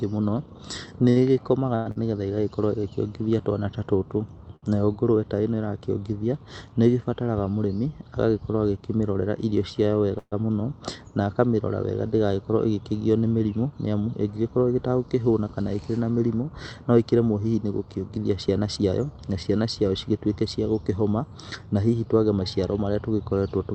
mũno. Nĩ ĩgĩkomaga nĩgetha ĩgagĩkorwo ĩgĩkĩongithia twana ta tũtũ. Nayo ngũrwe ta ĩno ĩrakĩongithia nĩ ĩgĩbataraga mũrĩmi agagĩkorwo agĩkĩmĩrorera irio ciayo wega mũno, na akamĩrora wega ndĩgagĩkorwo ĩgĩkĩgio nĩ mĩrimũ. Nĩ amu ĩngĩgĩkorwo ĩtagũkĩhũna, kana ĩkĩrĩ na mĩrimũ, no ĩkĩremwo hihi nĩ gũkĩongithia ciana ciayo, na ciana ciayo cigĩtuĩke cia gũkĩhoma, na hihi twage maciaro marĩa tũgĩkoretwo